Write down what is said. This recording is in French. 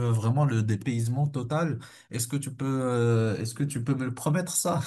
vraiment le dépaysement total. Est-ce que tu peux, euh, est-ce que tu peux me le promettre ça?